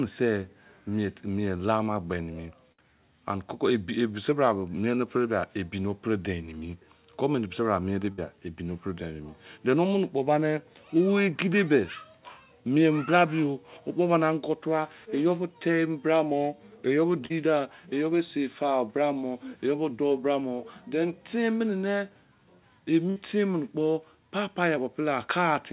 se timi la mo egbe mi an koko ebi se bra mien ne pre da ebi no pre de mi govervent mise bra de be ebi no pre de ne them omene kpo gba ne owo egede be mien gabi owo kpo mene ongu tuwa iye be le bra mo iye bo di di iye se fa bra mo den ten me ne emi ten me ne kpopapa yo pele ca ten